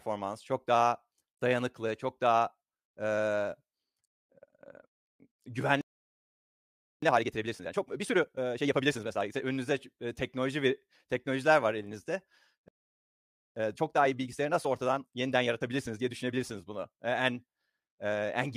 performans, çok daha dayanıklı, çok daha e, güvenli hale getirebilirsiniz. Yani çok bir sürü e, şey yapabilirsiniz mesela. Önünüzde e, teknoloji ve teknolojiler var elinizde. E, çok daha iyi bilgisayarı nasıl ortadan yeniden yaratabilirsiniz diye düşünebilirsiniz bunu. E, en e, en